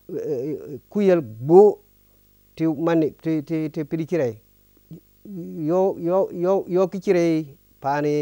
kuyel ɓhoti manni titi ɓiɗhi kirei yi yo yo yo kikira phani